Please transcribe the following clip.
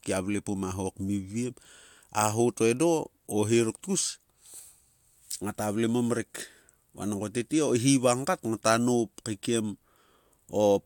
Kgia vle pum a ho kmivviem, a ho to edo. O hi ruk tgus, ngata vle mo mrek. Vanangko tete, o hi vang kat, ngta noup kaikiem o